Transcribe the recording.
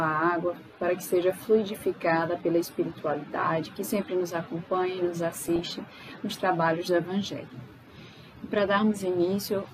água para que seja fluidificada pela espiritualidade que sempre nos acompanha e nos assiste nos trabalhos do Evangelho. Para darmos início,